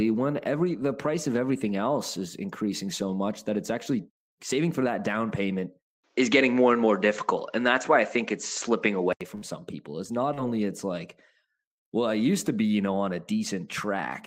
when every the price of everything else is increasing so much that it's actually saving for that down payment is getting more and more difficult. And that's why I think it's slipping away from some people. Is not only it's like, well, I used to be, you know, on a decent track